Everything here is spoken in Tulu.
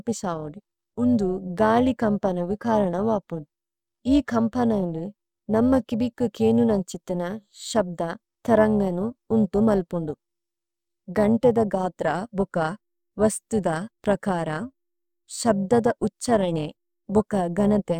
കമ്പിസൌദു। ഉന്ദു ഗാലി കമ്പനഗു കരന വപു। ഇ കമ്പനഗു നമ്മ കിബികു കേനു നന്ഛിതുന ശബ്ദ തരന്ഗനു ഉന്ദുമല്പുന്ദു। ഗന്തേദ ഗാത്ര ബുക വസ്തുദ പ്രകാര, ശബ്ദദ ഉഛരനേ ബുക ഗനതേ